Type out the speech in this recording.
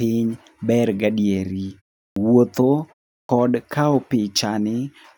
piny ber gadieri. Wuotho kod kawo pichani